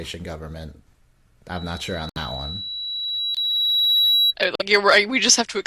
government? I'm not sure on that one. Like you're right, we just have to